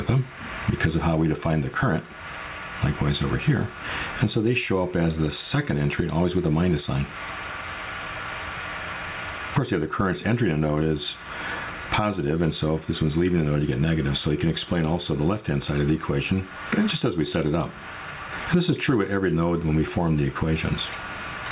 them because of how we define the current, likewise over here. And so they show up as the second entry, always with a minus sign. Of course, the other currents entering a node is positive, and so if this one's leaving the node, you get negative. So you can explain also the left-hand side of the equation, just as we set it up. And this is true at every node when we form the equations.